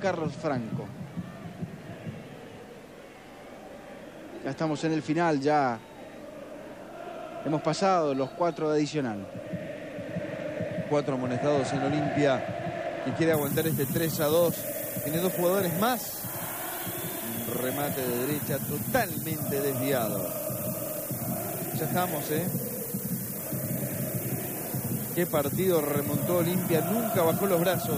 Carlos Franco. Ya estamos en el final, ya hemos pasado los cuatro de adicional. Cuatro amonestados en Olimpia que quiere aguantar este 3 a 2. Tiene dos jugadores más Remate de derecha totalmente desviado. Ya estamos, ¿eh? Qué partido remontó Olimpia. Nunca bajó los brazos.